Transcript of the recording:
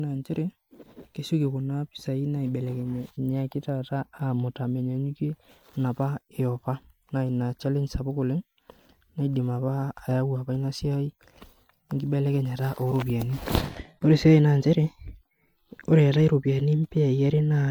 naa inchere kesioki kuna pesai naibekeny taata aamuta menyaanyukie inapa yapa naa ina challenge sapuk oleng keidim apa inasiai ayau enkibelekenyata ooropiyiani ore sii ae naa inchere ore eetai iropiyiani impeyai are naa